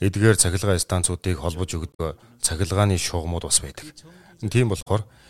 эдгээр цахилгаан станцуудыг холбож өгдөг цахилгааны шугамуд бас байдаг. Тийм болохоор